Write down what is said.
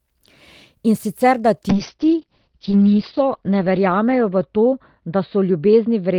In sicer da tisti, ki niso, ne verjamejo v to, da so ljubezni